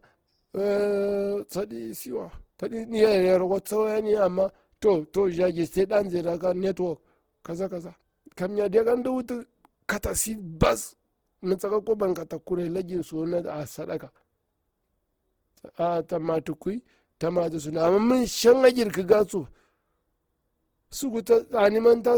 eh tsaɗi siwa, yarkwa tsa wayani amma to to za giri sai ndazi rakka network, to kaza kaza kamnya diya aɗi wuti kata si bas, mi tsaka kwaban kata kuri langir su, alada a sadaka, a a ta mati kwui, ta mati suda, amma ni shangajiri kika su suku ta si ma amma tasi